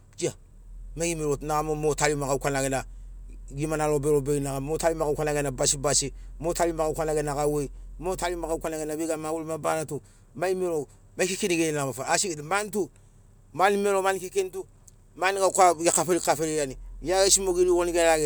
Mai geri mero nogamo mo tarima gaukana gen gimana ruberuberi nogamo mo tarima gaukana gena basibasi mo tarima gaukana gena gauvei mo tarima gaukana gena veiga maguri mabarari tu mai mero mai kekeni gena asigina mantu gekafei kaferiani gia gesi mo gerigoni gerageni